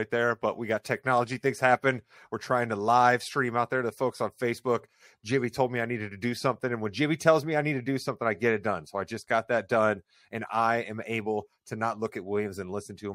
right there, but we got technology things happen. We're trying to live stream out there to the folks on Facebook. Jimmy told me I needed to do something, and when Jimmy tells me I need to do something, I get it done. So I just got that done, and I am able to not look at Williams and listen to